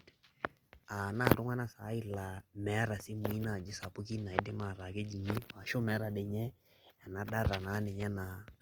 aa naa iltung'anak nayii laa meeta isimui naaji sapukin naidim aata naji kejii arashu meeta ninye ena data naidim